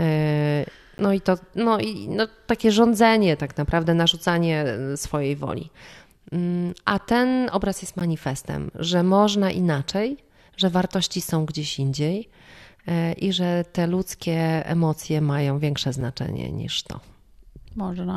No i to no i no, takie rządzenie, tak naprawdę narzucanie swojej woli. Mm, a ten obraz jest manifestem, że można inaczej, że wartości są gdzieś indziej e, i że te ludzkie emocje mają większe znaczenie niż to. Można, no,